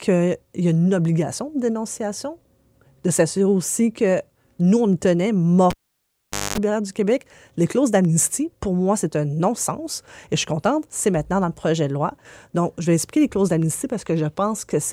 qu'il y a une obligation de dénonciation de s'assurer aussi que nous, on tenait mordicus libéral du Québec. Les clauses d'amnistie, pour moi, c'est un non-sens. Et je suis contente, c'est maintenant dans le projet de loi. Donc, je vais expliquer les clauses d'amnistie parce que je pense que